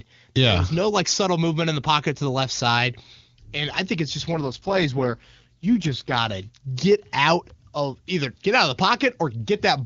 Yeah. There was no like subtle movement in the pocket to the left side. And I think it's just one of those plays where you just got to get out of either get out of the pocket or get that